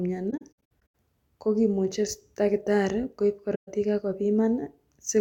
komioni kokimuche takitari koib korotik akopiman